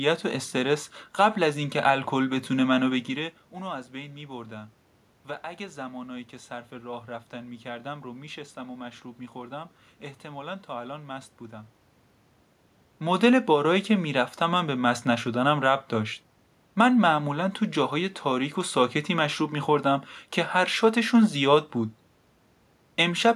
و استرس قبل از اینکه الکل بتونه منو بگیره اونو از بین میبردم. و اگه زمانایی که صرف راه رفتن میکردم رو میشستم و مشروب میخوردم احتمالا تا الان مست بودم. مدل بارایی که میرفتمم به مست نشدنم ربط داشت. من معمولا تو جاهای تاریک و ساکتی مشروب میخوردم که هر شاتشون زیاد بود. امشب